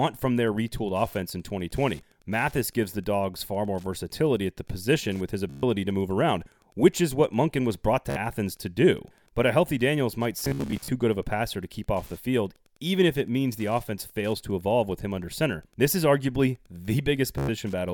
want from their retooled offense in 2020. Mathis gives the dogs far more versatility at the position with his ability to move around, which is what Monken was brought to Athens to do. But a healthy Daniels might simply be too good of a passer to keep off the field, even if it means the offense fails to evolve with him under center. This is arguably the biggest position battle